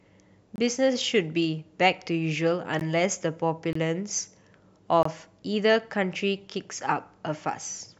business should be back to usual unless the populace of either country kicks up a fuss